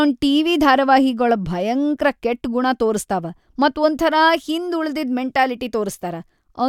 TV. ಧಾರಾವಾಹಿಗೊಳ ಭಯಂಕ್ರ ಕೆಟ್‌ಗುಣಾ ತೋರಸ್ತಾವ ಮತ್‌ ಒಂಥರಾ ಹಿಂದ್‌ ಉಳಿದಿದ್‌ ಮೆಂಟಾಲಿಟಿ ತೋರಸ್ತಾರ,